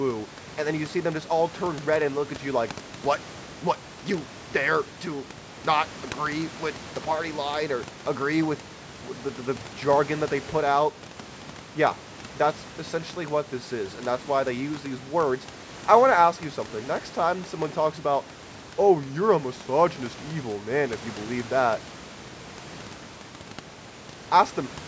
blue." And then you see them just all turn red and look at you like, "What? What? You dare to not agree with the party line or agree with the, the, the jargon that they put out?" Yeah, that's essentially what this is, and that's why they use these words I want to ask you something. Next time someone talks about, oh, you're a misogynist evil man if you believe that, ask them,